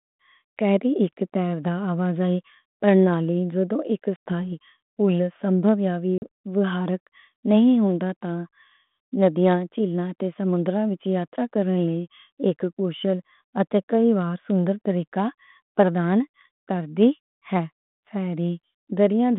کوئی تِکا تے تِیا باشے پیلا لِنگ سو تے اک سٹائی اولسا مبا بیاؤ بیا اݨے اینگ اُنگ تا تِیے بی تھیلا تے سموں نگترامہ تِیاؤ تکرے لےکہ کُشُل اتے کیجیا سنگ تِپریکا پرماݨ کادے ہے ہے درجیاݨا۔